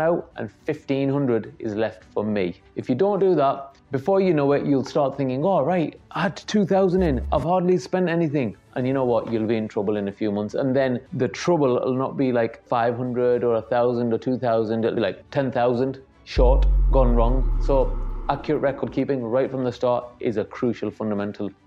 out, and 1,500 is left for me. If you don't do that, before you know it, you'll start thinking, all oh, right, I had 2,000 in, I've hardly spent anything. And you know what? You'll be in trouble in a few months. And then the trouble will not be like 500 or 1,000 or 2,000, it'll be like 10,000 short, gone wrong. So accurate record keeping right from the start is a crucial fundamental